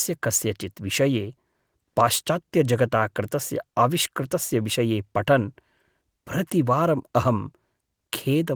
कस्यचित् विषये पाश्चात्यजगता कृतस्य आविष्कृतस्य विषये पठन् प्रतिवारं अहं खेदम्